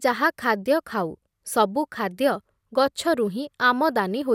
ଯାହା ଖାଦ୍ୟ ଖାଉ, ସବୁ ଖାଦ୍ୟ ଗଛରୁ ହିଁ ଆମଦାନୀ